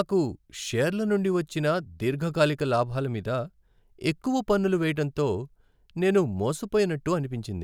నాకు షేర్ల నుండి వచ్చిన దీర్ఘకాలిక లాభాల మీద ఎక్కువ పన్నులు వేయటంతో నేను మోసపోయినట్టు అనిపించింది.